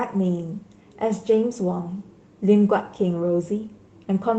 name as James Wong Lim Guat Kheng Rosie and